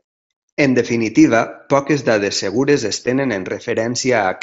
En definitiva, poques dades segures es tenen en referència a